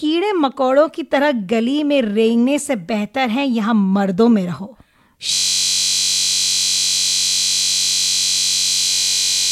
कीड़े मकोड़ों की तरह गली में रेंगने से बेहतर है यहाँ मर्दों में रहो